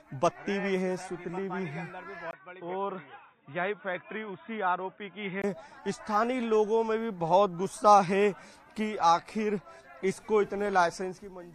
बत्ती भी है सुतली भी है और यही फैक्ट्री उसी आरोपी की है स्थानीय लोगों में भी बहुत गुस्सा है कि आखिर इसको इतने लाइसेंस की मंजूरी